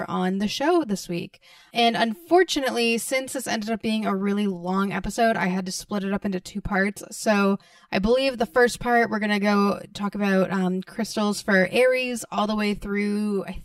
on the show this week. And unfortunately, since this ended up being a really long episode, I had to split it up into two parts. So I believe the first part, we're going to go talk about um, crystals for Aries all the way through, I